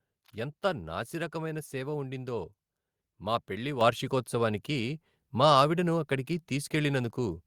ఎంత నాసిరకమైన సేవ ఉండిందో, మా పెళ్లి వార్షికోత్సవానికి మా ఆవిడను అక్కడికి తీసుకెళ్లినందుకు